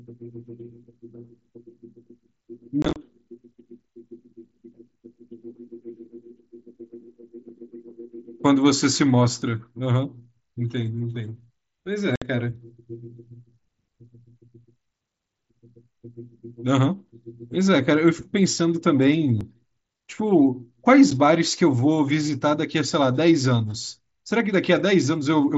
Não. Quando você se mostra. Aham. Entendo, entendo. Pois é, cara. Aham. Pois é, cara, eu fico pensando também. Tipo, quais bares que eu vou visitar daqui a, sei lá, 10 anos? Será que daqui a dez anos eu, eu